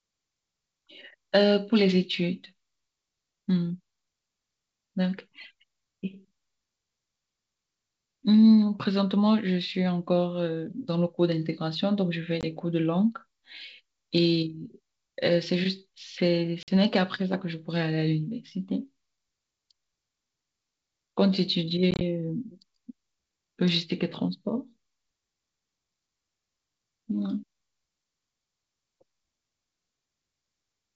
Euh, pour les études. Hmm. Donc, hmm, présentement, je suis encore euh, dans le cours d'intégration, donc je fais les cours de langue. Et euh, c'est juste, c'est, ce n'est qu'après ça que je pourrais aller à l'université. Quand j'étudiais euh, logistique et transport, ouais.